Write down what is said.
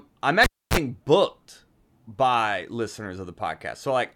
I'm getting booked by listeners of the podcast. So like